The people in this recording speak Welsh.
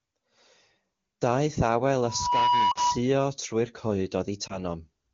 Daeth awel ysgafn i suo trwy'r coed oddi tanom.